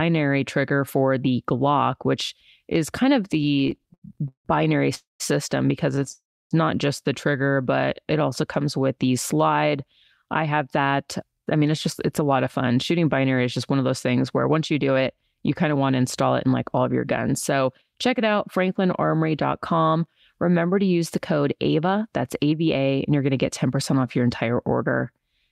binary trigger for the Glock, which is kind of the binary system because it's not just the trigger, but it also comes with the slide. I have that I mean, it's just, it's a lot of fun. Shooting binary is just one of those things where once you do it, you kind of want to install it in like all of your guns. So check it out, franklinarmory.com. Remember to use the code AVA, that's AVA, and you're going to get 10% off your entire order.